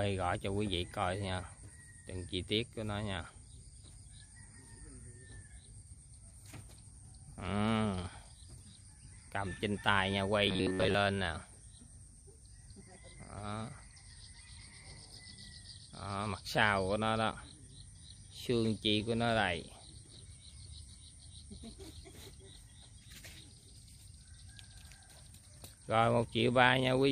quay rõ cho quý vị coi nha từng chi tiết của nó nha ừ. cầm trên tay nha quay dưới quay lên nè đó. Đó, mặt sau của nó đó xương chi của nó đầy rồi một triệu ba nha quý